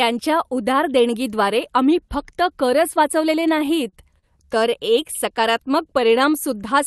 त्यांच्या उदार देणगीद्वारे आम्ही फक्त करच वाचवलेले नाहीत, तर एक सकारात्मक परिणामसुद्धा